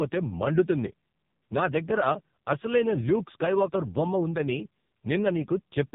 మండుతుంది. నా దగ్గర అసలైన ల్యూక్ స్కైవాల్కర్ బొమ్మ ఉందని నిన్న నీకు చెప్పాను.